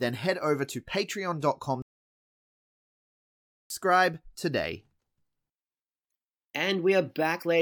then head over to patreon.com subscribe today. And we are back, ladies